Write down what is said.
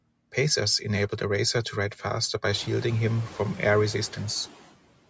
Pacers enabled a racer to ride faster by shielding him from air resistance.